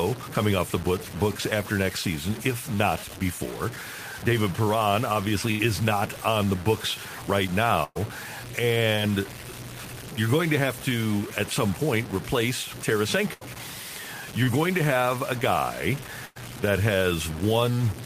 coming off the books after next season, if not before. David Perron obviously is not on the books right now, and you're going to have to at some point replace Tarasenko. You're going to have a guy that has won